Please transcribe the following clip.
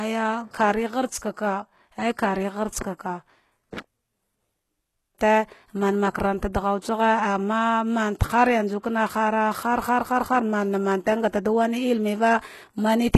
aya karigh a tsaka ka eya karighatsaka te manmakarat daghuw tsage, amma man hara har mar har mab ngate da wayar man